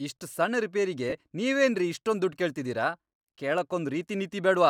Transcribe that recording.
ಇಷ್ಟ್ ಸಣ್ಣ್ ರಿಪೇರಿಗೆ ನೀವೇನ್ರಿ ಇಷ್ಟೊಂದ್ ದುಡ್ಡ್ ಕೇಳ್ತಿದೀರ?! ಕೇಳಕ್ಕೊಂದ್ ರೀತಿನೀತಿ ಬೇಡ್ವಾ?!